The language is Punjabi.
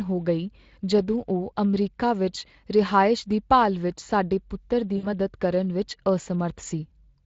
ਹੋ ਗਈ ਜਦੋਂ ਉਹ ਅਮਰੀਕਾ ਵਿੱਚ ਰਿਹਾਇਸ਼ ਦੀ ਭਾਲ ਵਿੱਚ ਸਾਡੇ ਪੁੱਤਰ ਦੀ ਮਦਦ ਕਰਨ ਵਿੱਚ ਅਸਮਰੱਥ ਸੀ।